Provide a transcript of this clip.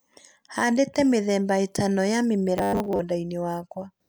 Handĩte mĩthemba ĩtano ya mĩmera mũgũnda-inĩ wakwa